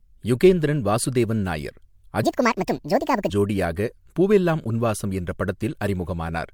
யுகேந்திரன் வாசுதேவன் நாயர் அஜித் குமார் மற்றும் ஜோதிகாவுக்கு ஜோடியாக பூவெல்லம் உன் வாசம் என்ற படத்தில் அறிமுகமானார்.